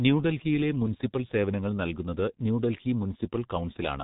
ന്യൂഡൽഹിയിലെ മുനിസിപ്പൽ സേവനങ്ങൾ നൽകുന്നത് ന്യൂ ഡൽഹി മുനിസിപ്പൽ കൗൺസിലാണ്.